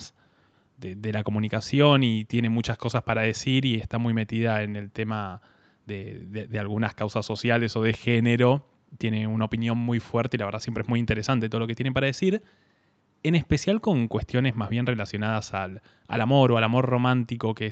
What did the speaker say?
de, la comunicación y tiene muchas cosas para decir y está muy metida en el tema de, de algunas causas sociales o de género. Tiene una opinión muy fuerte y la verdad siempre es muy interesante todo lo que tiene para decir en especial con cuestiones más bien relacionadas al, al, amor o al amor romántico, que es